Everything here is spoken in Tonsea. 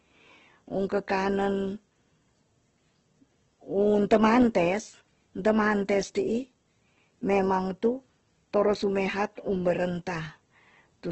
un kekanen un temantes- temantes ti'i memang tu toro sumehat um beren ta. tu